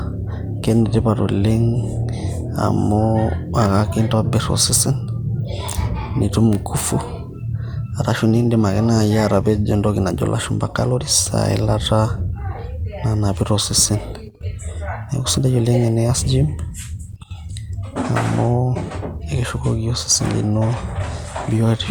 kenetipat oleng amu akakintobirr osesen nitum ingufu arashu nindim ake naaji atapejo entoki ano ilashumpa calories eilata nanapita osesen neeku sidai oleng tenias gym amu ekeshukoki osesen lino biotisho